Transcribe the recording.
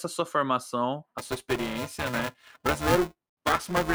a sua formação, a sua experiência, né? Brasileiro passa uma